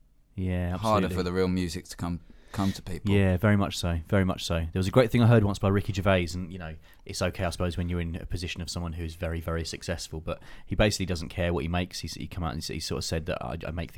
yeah absolutely. harder for the real music to come come to people. Yeah, very much so. Very much so. There was a great thing I heard once by Ricky Gervais, and you know, it's okay, I suppose, when you're in a position of someone who's very, very successful, but he basically doesn't care what he makes. He's, he come out and he sort of said that I, I make